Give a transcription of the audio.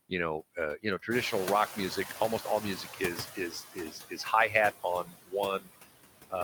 you know, uh, you know, traditional rock music. Almost all music is is is is hi hat on one,